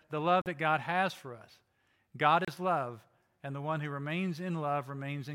the love that God has for us. God is love, and the one who remains in love remains